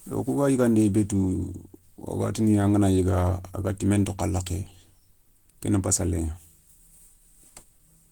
Wo kou ga yigandé bé tou wo ga tini angana yiga a ga timé ntokha lakhé ké ni bassalé gna.